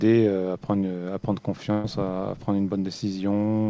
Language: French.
aider euh, à prendre, euh, à prendre confiance, à, à prendre une bonne décision,